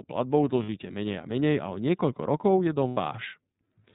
platbou dlžíte menej a menej a o niekoľko rokov je dom váš.